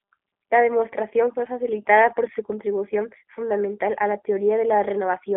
La demostración fue facilitada por su contribución fundamental a la teoría de la renovación.